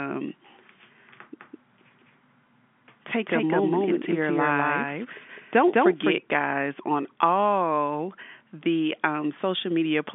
um, take a moment into your lives. Don't forget, guys, on all the um, social media